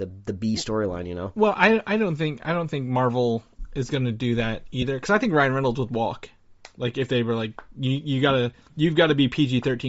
the the B storyline. You know. Well, I I don't think I don't think Marvel is going to do that either because I think Ryan Reynolds would walk like if they were like, you, you gotta, you've got to be PG thirteen